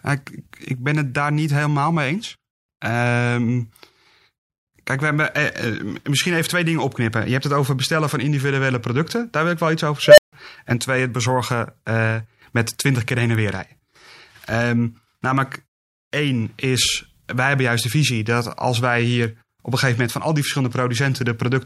Ik, ik ben het daar niet helemaal mee eens. Um, Kijk, we hebben, eh, eh, misschien even twee dingen opknippen. Je hebt het over bestellen van individuele producten. Daar wil ik wel iets over En twee, het bezorgen eh, met twintig keer heen en weer rijden. Um, namelijk, één is, wij hebben juist de visie dat als wij hier op een gegeven moment van al die verschillende producenten de producten